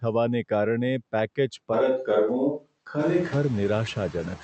થવાને કારણે પેકેજ પરત કરવું ખરેખર નિરાશાજનક